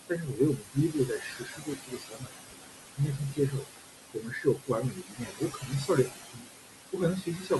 但是我觉得我们第一步在实施这这个想法的时候，应该先接受我们是有不完美的一面的，我可能效率很低，我可能学习效